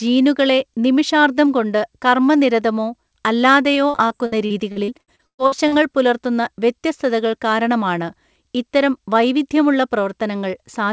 ജീനുകളെ നിമിഷാർദ്ധം കൊണ്ട് കർമ്മനിരതമോ അല്ലാതെയോ ആക്കുന്ന രീതികളിൽ കോശങ്ങൾ പുലർത്തുന്ന വ്യത്യസ്തതകൾ കാരണമാണ് ഇത്തരം വൈവിധ്യമുള്ള പ്രവർത്തനങ്ങൾ